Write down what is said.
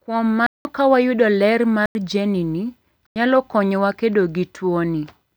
kuom mano kawayudo ler mar jeni ni, nyalo konyowa kedo gi tuoni."